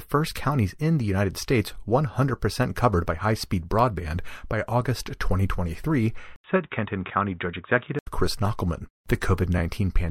first counties in the United States 100% covered by high speed broadband by August 2023, said Kenton County Judge Executive Kris Knochelmann. The COVID 19